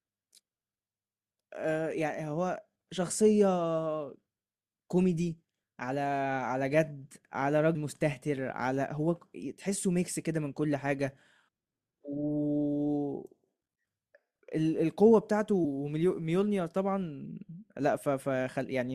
آآ يعني هو شخصية كوميدي على على جد على راجل مستهتر على هو ك- تحسه ميكس كده من كل حاجة و ال- القوة بتاعته وميليو- ميولنير طبعا لا ف ف خل-